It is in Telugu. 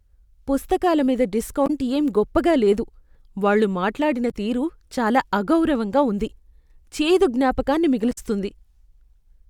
పుస్తకాల మీద డిస్కౌంట్ ఏం గొప్పగా లేదు, వాళ్ళు మాట్లాడిన తీరు చాలా అగౌరవంగా ఉంది. చేదు జ్ఞాపకాన్ని మిగులుస్తుంది.